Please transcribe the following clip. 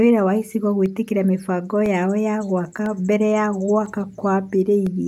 wĩra wa icigo gwĩtĩkĩria mĩbango yao ya gwaka mbere ya gwaka kwambĩrĩirie